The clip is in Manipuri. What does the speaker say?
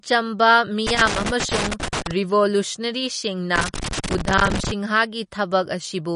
ꯆꯝꯕ ꯃꯤꯌꯥꯝ ꯑꯃꯁꯨꯡ ꯔꯤꯚꯣꯂꯨꯁꯟꯅꯔꯤꯁꯤꯡꯅ ꯎꯙꯥꯝ ꯁꯤꯡꯍꯒꯤ ꯊꯕꯛ ꯑꯁꯤꯕꯨ